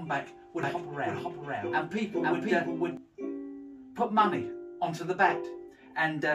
wombat would hop around, and people would uh, put money onto the bat, and uh,